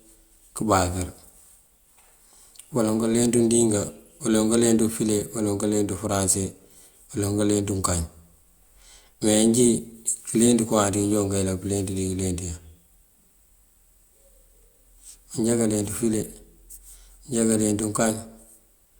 ngëbáakër: baloŋ kaleenţ undingá, baloŋ kaleenţ ufule, baloŋ kaleenţ ufëranse, baloŋ kaleenţ unkañ. Me njí kёleenţ ngëwáanţ injoon këyëlan këleenţ dí ileeenţ yaŋ: manjá këleenţ ufule, manjá këleenţ unkañ,